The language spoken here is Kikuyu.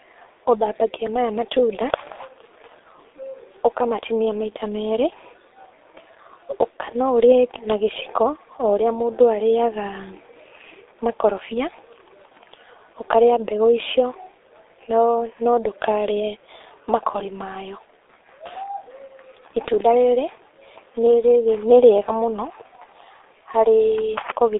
ũthambagia maya matunda, ũkamatinia maita merĩ, no ũrĩe na gĩciko, o ũrĩa mũndũ arĩaga makorobia, ũkarĩa mbegũ icio, no ndũkarĩe makori mayo. Itunda rĩrĩ nĩ rĩega mũno harĩ kũgitĩra